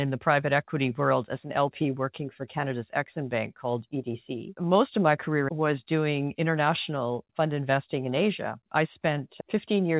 in the private equity world as an LP working for Canada's Exim Bank called EDC. Most of my career was doing international fund investing in Asia. I spent 15 years